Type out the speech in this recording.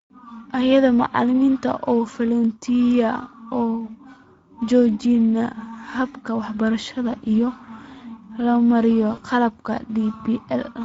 Iyadoo macalinku uu fududeynayo oo uu xoojinayo habka waxbarashada iyada oo loo marayo qalabka DPL.